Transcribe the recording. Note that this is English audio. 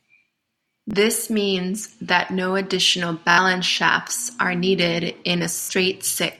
This means that no additional balance shafts are needed in a straight-six.